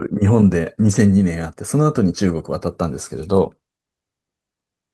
日本で2002年あって、その後に中国渡ったんですけれど、